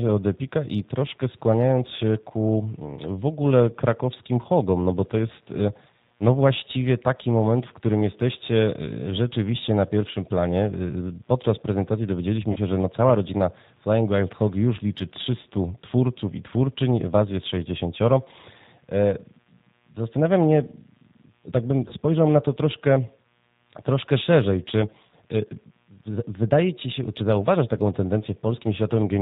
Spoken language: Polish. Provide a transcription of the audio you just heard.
od Epika i troszkę skłaniając się ku w ogóle krakowskim hogom, no bo to jest y, no właściwie taki moment, w którym jesteście y, rzeczywiście na pierwszym planie. Podczas prezentacji dowiedzieliśmy się, że no cała rodzina Flying Wild Hog już liczy 300 twórców i twórczyń, was jest 60. E, zastanawia mnie, tak bym spojrzał na to troszkę, troszkę szerzej. Czy y, wydaje ci się, czy zauważasz taką tendencję w polskim i światowym game